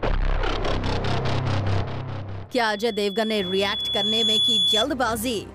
क्या अजय देवगन ने रिएक्ट करने में की जल्दबाजी